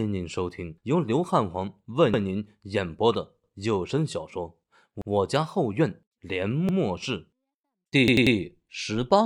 迎您收听由刘汉皇为您演播的有声小说《我家后院连末氏》第十八